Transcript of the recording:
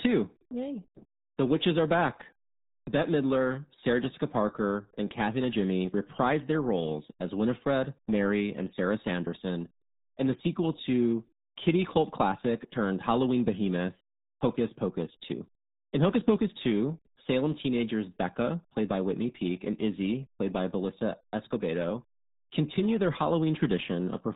2. Yay. The witches are back. Bette Midler, Sarah Jessica Parker, and Kathy Najimy Jimmy reprised their roles as Winifred, Mary, and Sarah Sanderson in the sequel to kitty cult classic turned Halloween behemoth, Hocus Pocus 2. In Hocus Pocus 2, Salem teenagers Becca, played by Whitney Peak, and Izzy, played by Belissa Escobedo, continue their Halloween tradition of